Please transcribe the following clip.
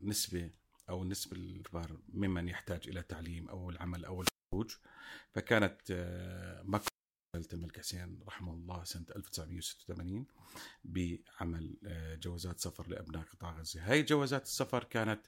نسبة أو النسبة الأكبر ممن يحتاج إلى تعليم أو العمل أو الخروج فكانت آه، الملك حسين رحمه الله سنة 1986 بعمل آه، جوازات سفر لأبناء قطاع غزة هاي جوازات السفر كانت